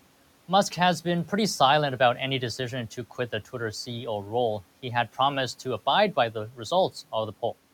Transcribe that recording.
Musk has been pretty silent about any decision to quit the Twitter CEO role. He had promised to abide by the results of the poll.